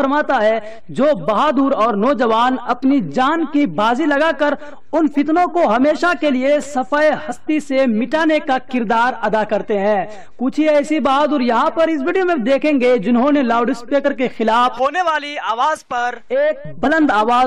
फरमाता है जो बहादुर और नौजवान अपनी जान की बाजी लगाकर उन फितनों को हमेशा के लिए सफ़ाए हस्ती से मिटाने का किरदार अदा करते हैं कुछ ही ऐसी बात और यहाँ पर इस वीडियो में देखेंगे जिन्होंने लाउड स्पीकर के खिलाफ होने वाली आवाज पर एक बुलंद आवाज